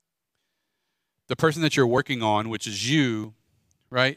The person that you're working on, which is you, right,